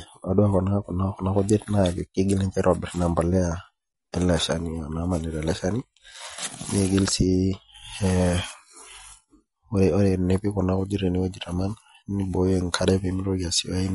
tadua kuna kujit naa kegira ninche aitobir empolea ele shani anaa namanita ele shani, neigil sii ore tenipik kuna kujit ene neibooyo enkare pee mesioki aimin